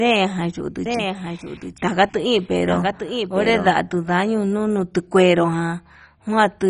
indeján nayutu chí taka tuu hi pero konre ndatu ndañuu nun tukuero ján, kuanduu